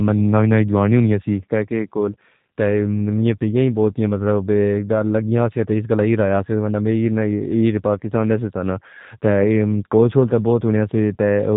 لاونیاں جوانیاں ہونی سی کیسے کول؟ تے میاں پیائی بہت مطلب اکدم لگّیاں سی تے اس گلے ہیرا سے میں اِیر پاکستانی سی نہ کوشش بہت ہوئی ہسی تے